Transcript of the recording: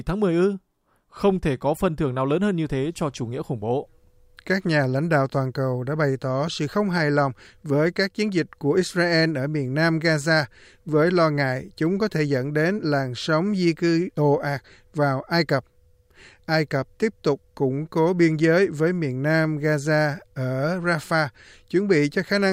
tháng 10 ư? Không thể có phần thưởng nào lớn hơn như thế cho chủ nghĩa khủng bố. Các nhà lãnh đạo toàn cầu đã bày tỏ sự không hài lòng với các chiến dịch của Israel ở miền nam Gaza, với lo ngại chúng có thể dẫn đến làn sóng di cư ồ ạt vào Ai Cập. Ai Cập tiếp tục củng cố biên giới với miền nam Gaza ở Rafah, chuẩn bị cho khả năng